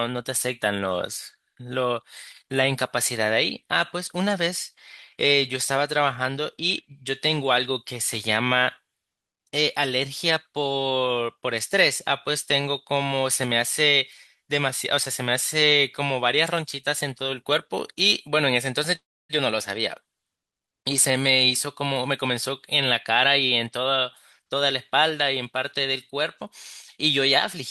no te aceptan los, lo, la incapacidad ahí. Ah, pues una vez eh, yo estaba trabajando y yo tengo algo que se llama eh, alergia por, por estrés. Ah, pues tengo como se me hace... demasiado, o sea, se me hace como varias ronchitas en todo el cuerpo y bueno, en ese entonces yo no lo sabía y se me hizo como me comenzó en la cara y en toda toda la espalda y en parte del cuerpo y yo ya afligido,